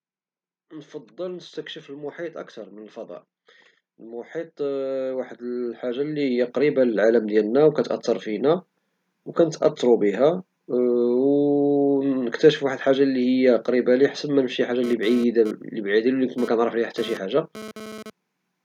نفشل نستكشف المحيط اكثر من الفضاء المحيط واحد الحاجة اللي هي قريبة للعالم ديالنا وكتأتر فينا او كنتأنرو بها ونكتاشف واحد الحاجة الي فريبة لي حسن من شي حاجة اللي بعيدة اللي بعيدة الي مكنعرف فيها حتى شي حاجة